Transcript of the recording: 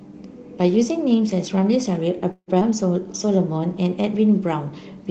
by using names such as Ramli Sarip Abraham so Solomon and Edwin Brown we